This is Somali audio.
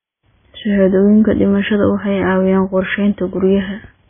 Shahaadooyinka dhimashada waxay caawiyaan qorsheynta guryaha.